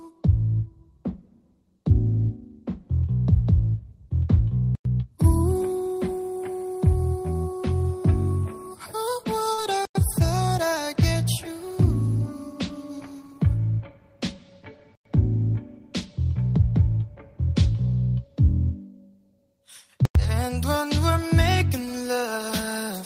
And when we're making love